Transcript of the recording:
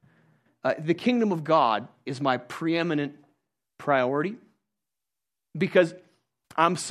Uh, the kingdom of God is my preeminent priority because I'm